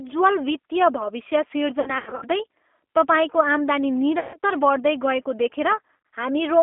उज्ज्वल वित्तीय भविष्य सिर्जना गर्दै तपाईँको आम्दानी निरन्तर बढ्दै गएको देखेर हामी